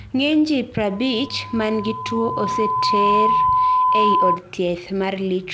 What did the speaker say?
ng'eny jii 50 mangi tuo oseteri ei od thieth mar